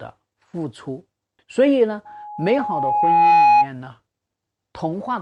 的付出。所以呢，美好的婚姻里面呢，童话